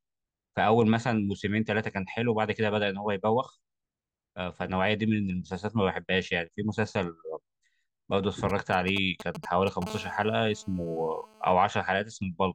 فأول مثلا موسمين ثلاثة كان حلو وبعد كده بدأ إن هو يبوخ آه، فالنوعية دي من المسلسلات ما بحبهاش يعني في مسلسل برضه اتفرجت عليه كان حوالي 15 حلقة اسمه أو 10 حلقات اسمه بالكو